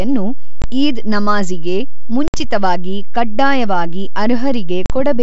ಈದ್ ನಮಾಝಿಗೆ ಮುಂಚಿತವಾಗಿ ಕಡ್ಡಾಯವಾಗಿ ಅರ್ಹರಿಗೆ